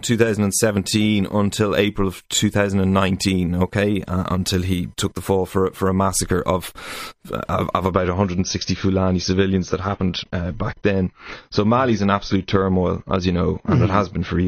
2017 until April of 2019. Okay, uh, until he took the fall for for a massacre of of, of about 160 Fulani civilians that happened uh, back then. So Mali's in absolute turmoil, as you know, and mm-hmm. it has been for